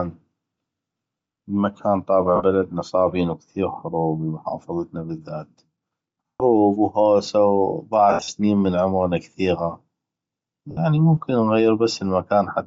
المكان طابع بلدنا صاغ بينو كثيغ حروب ومحافظتنا بالذات حروب وهوسه وضاعت سنين من عمغنا كثيغه يعني ممكن نغير بس المكان حته